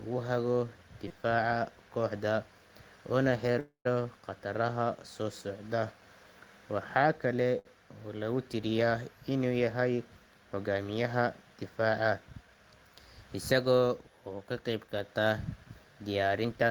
ugu haggo difaaca kooxda una xiro khataraha soo socda. Waxa kale oo lagu tiriyaa inuu yahay hogaamiyaha difaaca, isaga oo ka qayb qaata diyaarinta